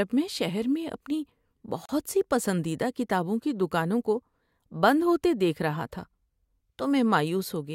میں شہر میں اپنی بہت سی پسندیدہ کتابوں کی دکانوں کو بند ہوتے دیکھ رہا تھا تو میں مایوس ہو